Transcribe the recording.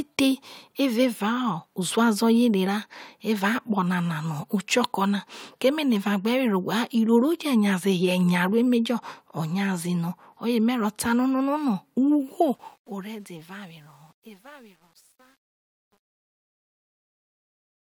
thethe eva akpo nana no u koko na keme evao gbe ize were owhe ha irorom he nya ze yo rnya o nya ze no ko ugho o re de evawere ho evawere sa ugho sa eme